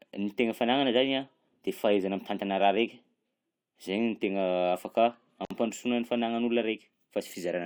ny tegna fanagnana zany a de fahaizana mitantana raha raika, zay ny tegna afaka ampandrosoana fanagnan'olona raika fa sy fizarana